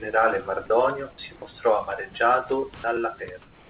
generale Mardonio si mostrò amareggiato dalla perdita.